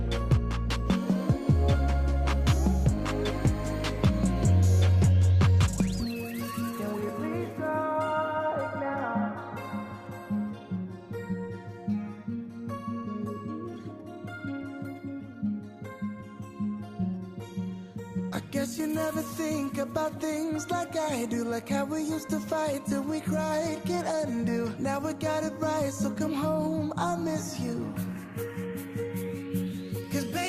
about things like I do, like how we used to fight till we cried, can't undo. Now we got it right, so come home, I miss you. Cause